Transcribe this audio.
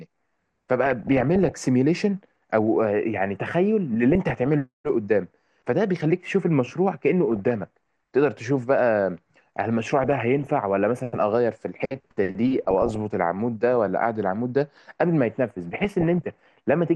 فبقى بيعمل لك سيميليشن او آه، يعني تخيل للي انت هتعمله قدام فده بيخليك تشوف المشروع كأنه قدامك تقدر تشوف بقى هل المشروع ده هينفع ولا مثلا اغير في الحته دي او اظبط العمود ده ولا اعدل العمود ده قبل ما يتنفذ بحيث ان انت لما تيجي